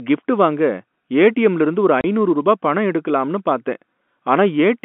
gift வாங்க ஏடிஎம்ல இருந்து ஒரு ஐநூறு ரூபா பணம் எடுக்கலாம்னு பார்த்தேன், ஆனா